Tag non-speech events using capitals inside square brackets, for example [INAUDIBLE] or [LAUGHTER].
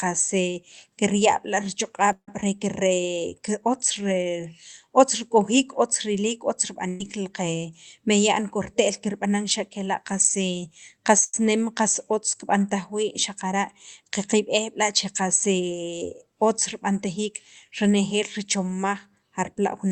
qas [HESITATION] kerya' b'la' richoq'ab' re kire otz' re otz' rikojiik otz' riliik otz' rib'aniik li que meya'an korte'el kirb'anan xa kela qas [HESITATION] qas neem qas otz' kib'antaj wii' xaqara' kikiyb'eej b'la' che qas [HESITATION] otz' rib'antajiik rinejeel richomimaaj jarpla